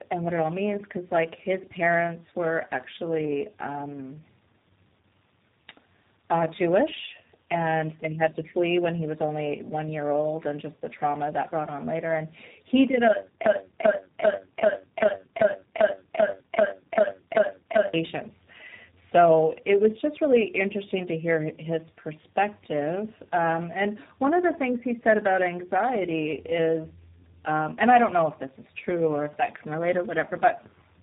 and what it all means, because like his parents were actually um uh, Jewish, and they had to flee when he was only one year old, and just the trauma that brought on later. And he did a, patients. So it was just really interesting to hear his perspective. Um, and one of the things he said about anxiety is, um, and I don't know if this is true or if that can relate or whatever, but